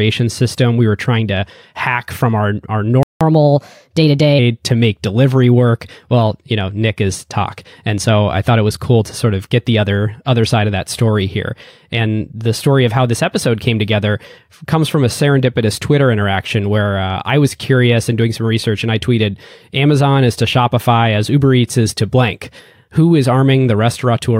system we were trying to hack from our our normal day to day to make delivery work. Well, you know, Nick is Tock. And so I thought it was cool to sort of get the other other side of that story here. And the story of how this episode came together comes from a serendipitous Twitter interaction where uh, I was curious and doing some research and I tweeted Amazon is to Shopify as Uber Eats is to blank who is arming the restaurateur